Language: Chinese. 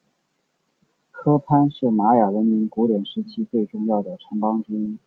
科潘是玛雅文明古典时期最重要的城邦之一。